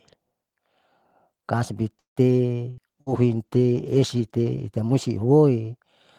kasbite uhinte esite itamosi uhoi